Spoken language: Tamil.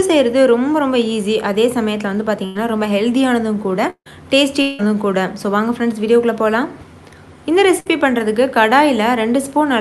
செய்கிறது ரொம்ப ரொம்ப ஈஸி அதே சமயத்தில் வந்து பார்த்திங்கன்னா ரொம்ப ஹெல்த்தியானதும் கூட டேஸ்டியானதும் கூட ஸோ வாங்க ஃப்ரெண்ட்ஸ் வீடியோக்குள்ளே போகலாம் இந்த ரெசிபி பண்ணுறதுக்கு கடாயில் ரெண்டு ஸ்பூன்